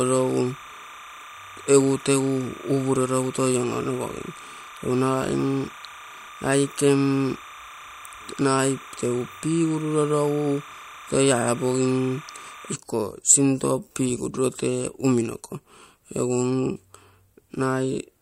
egu tegu upurorogu toi ononogogim, egu nagai aike mm nagai tegu puirurorogu toi apogim iko sinto piururo tee unimoko, egu mm nagai